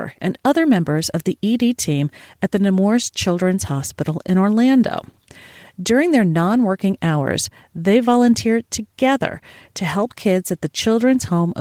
and other members of the ED team at the Nemours Children's Hospital in Orlando. During their non working hours, they volunteer together to help kids at the Children's Home of